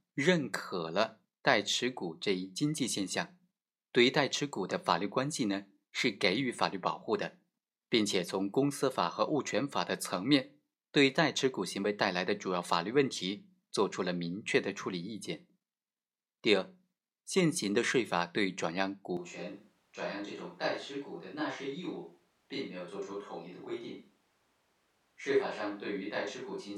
认可了代持股这一经济现象，对于代持股的法律关系呢，是给予法律保护的，并且从公司法和物权法的层面，对于代持股行为带来的主要法律问题，作出了明确的处理意见。第二，现行的税法对转让股权、转让这种代持股的纳税义务，并没有做出统一的规定。税法上对于代持股情